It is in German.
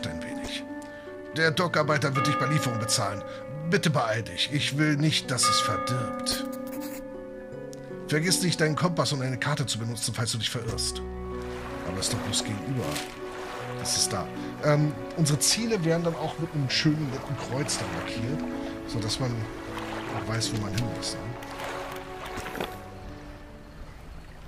ein wenig. Der Dockarbeiter wird dich bei Lieferung bezahlen. Bitte beeil dich. Ich will nicht, dass es verdirbt. Vergiss nicht, deinen Kompass und eine Karte zu benutzen, falls du dich verirrst. Aber es ist doch bloß gegenüber. Das ist da. Ähm, unsere Ziele werden dann auch mit einem schönen netten Kreuz da markiert, sodass man auch weiß, wo man hin muss. Ne?